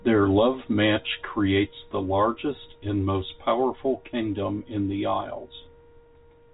Their love match creates the largest and most powerful kingdom in the isles.